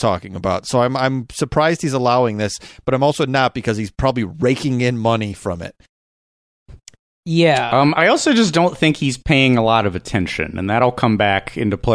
talking about. So I'm I'm surprised he's allowing this, but I'm also not because he's probably raking in money from it. Yeah. Um, I also just don't think he's paying a lot of attention, and that'll come back into play